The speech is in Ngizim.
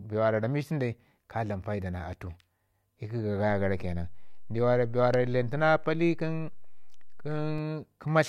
bee wara ramicin dai ka dlam puida na atu kə ga gaya gara ke nan. Ndiwwara bee wara ləntuna pali kə matin